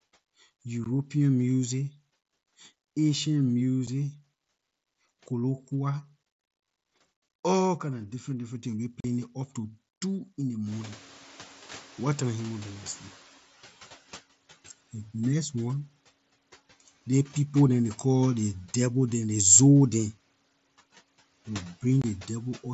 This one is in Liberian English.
european music asian music koloquoi all kinda different different tin they will be playing it up to two in ley morning what time human being will sleep ley next one ley people dem they call ley devil dem ley zoe dem they will bring ley devil